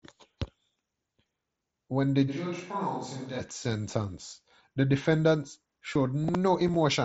When the judge pronounced the death sentence, the defendant showed no emotion.